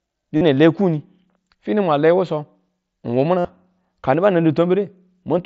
dine n le kuuni, finu mwan le wu soo, n wung muna? ka niba nin ditwamru mang